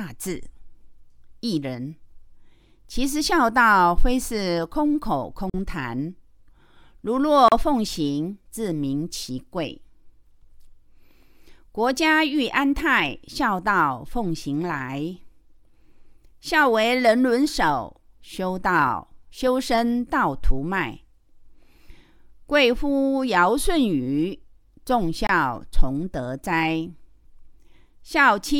大治，一人。其实孝道非是空口空谈，如若奉行，自明其贵。国家欲安泰，孝道奉行来。孝为人伦首，修道修身道途迈。贵乎尧舜禹，重孝崇德哉。孝